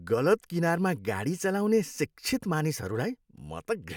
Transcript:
गलत किनारमा गाडी चलाउने शिक्षित मानिसहरूलाई त म